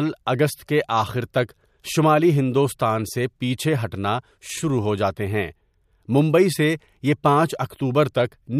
اگست کے آخر تک شمالی ہندوستان سے پیچھے ہٹنا شروع ہو جاتے ہیں، ممبئی سے یہ پانچ اکتوبر تک